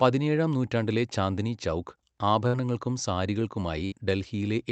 പതിനേഴാം നൂറ്റാണ്ടിലെ ചാന്ദ്നി ചൗക്ക്, ആഭരണങ്ങൾക്കും സാരികൾക്കുമായി ഡൽഹിയിലെ